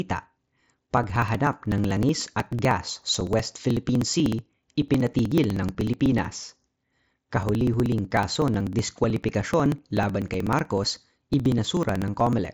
balita, paghahanap ng langis at gas sa West Philippine Sea ipinatigil ng Pilipinas. Kahuli-huling kaso ng diskwalipikasyon laban kay Marcos ibinasura ng COMELEC.